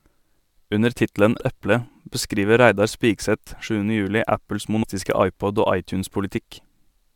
Under tittelen eple" beskriver Reidar Spigseth sjuende juli Apples monopolistiske iPod- og iTunes-politikk.